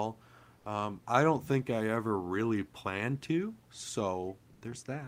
Um, I don't think I ever really planned to, so there's that.